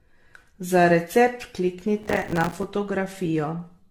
Za recept kliknite na fotografijo.